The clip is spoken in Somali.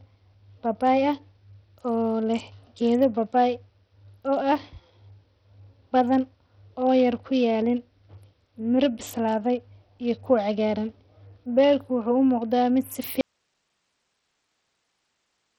papay aah oo leeh geedha papay oo badhan oo wax yar kuyaliin mira pisladhe iyo kuwa cagaraan. Beerka wuxu umuqda mid safican